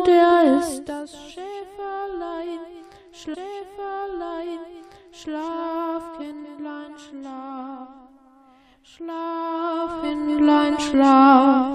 er ist das Schäferlein. Schlaf, Kindlein, schlaf. Schlaf, Kindlein, schlaf.